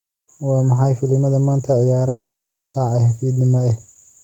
Waa maxay filimada maanta ciyaaraya saac ee fiidnimo ee i. max